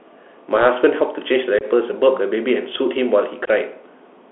my husband helped to change diapers burp the baby and soothe him what he cried